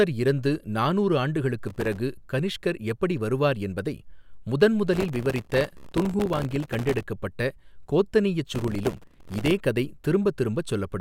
இறந்து நானூறு ஆண்டுகளுக்குப் பிறகு கனிஷ்கர் எப்படி வருவார் என்பதை முதன்முதலில் விவரித்த துன்ஹுவாங்கில் கண்டெடுக்கப்பட்ட கோத்தனீயச் சுருளிலும் இதே கதை திரும்பத் திரும்பச்